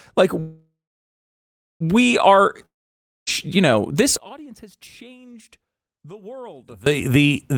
Like, we are, you know, this audience has changed the world. The, the,